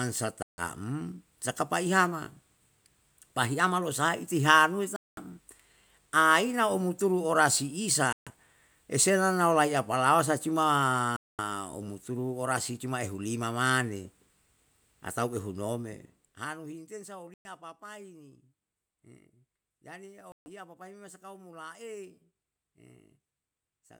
mansa tam um saka pahiama, pahiama losai iti hanu tam aina umuturu orasi isa esena naoyapalao sa cuma umuturu orasi cuma uhu lima mane atau uhu nome hanu hinten sauriya apapai ni jadi o lia apapai mesakau mulae